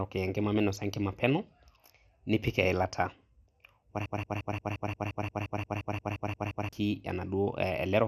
rokiyo enkima minosa enkima peno , nipik eilata. Ore abukoki ele